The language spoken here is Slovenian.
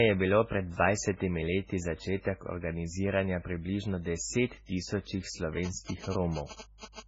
je bilo pred dvajsetimi leti začetek organiziranja približno desettisočih slovenskih Romov.